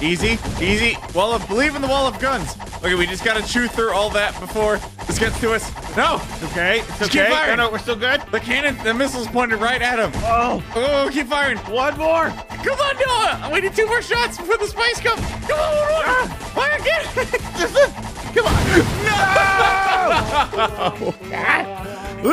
easy, easy. Wall of believe in the wall of guns. Okay, we just gotta chew through all that before this gets to us. No. It's okay. It's just okay. Keep firing. No, no, we're still good. The cannon, the missile's pointed right at him. Oh. oh. Oh, keep firing. One more. Come on, Noah. We need two more shots before the spice comes. Come on, one more. Ah. Fire again. Come on. No! Leave